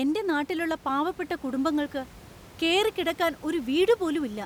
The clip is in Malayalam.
എൻ്റെ നാട്ടിലുള്ള പാവപ്പെട്ട കുടുംബങ്ങൾക്ക് കേറിക്കിടക്കാൻ ഒരു വീടുപോലും ഇല്ല.